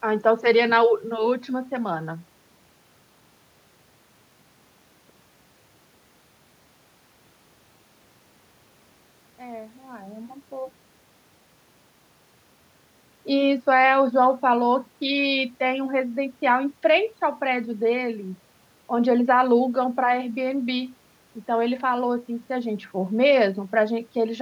Ah, então seria na, u- na última semana. É, uai, é uma boa. Isso é, o João falou que tem um residencial em frente ao prédio dele. onde eles alugam para Airbnb. Então ele falou assim, se a gente for mesmo, para gente que ele